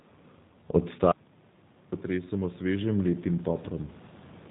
Odstavimo potresemo s sveže mletim poprom.